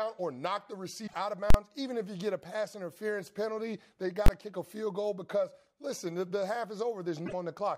or knock the receiver out of bounds. Even if you get a pass interference penalty, they got to kick a field goal because Listen, the, the, half is over. There's on the clock.